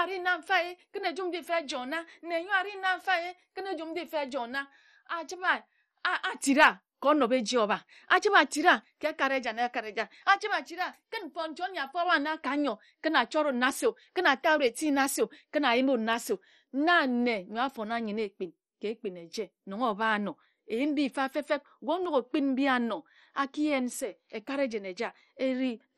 a ri nna ee kən ejum nji fa e joe nna. Nne nyo a ri nna nfa ee kən ejum nji fa e joe nna. A chəbhe a tita sa ka onobha eji obha. A chəbhe a tira wa ka ekat ejen eja. A chəbhe a tira a kən nchot nyi a fam ano ka nnyo kən a chot wut nna kən ata wut eti nna kən a yim wut nna se o na nne nyo a fona nnyen ekpin ka ekpin eje nong o bha ano eyim mbi nfa fep feb o nok o kpin mbi ano atki yen se ekat ejen eja e ri